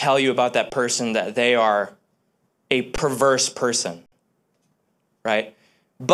tell you about that person that they are a perverse person, right?